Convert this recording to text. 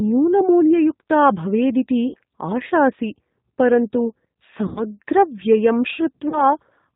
न्यूनमूल्ययुक्ता भवेदिति आशासि, परन्तु समग्रव्ययं श्रुत्वा